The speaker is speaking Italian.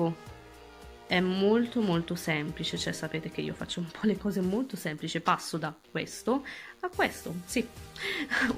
è molto molto semplice, cioè sapete che io faccio un po' le cose molto semplici, passo da questo a questo, sì,